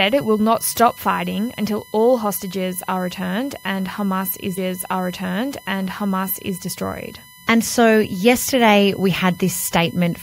said it will not stop fighting until all hostages are returned and Hamas is destroyed. And so yesterday we had this statement